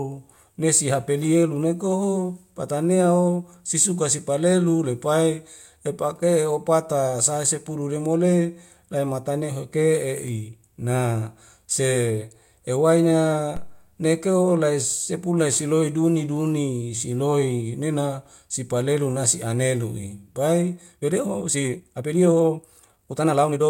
mesi hapelie lunae koho patanea o sisuka si palelu lepai lepake o opata sae sepulu lemole lae matane ho ke'e i na se ewainya nekeu ho laes sepulu laes siloi duni duni siloi nena sipalelu nasi ane du'i pai wedu'u wo si apelia o utana lau me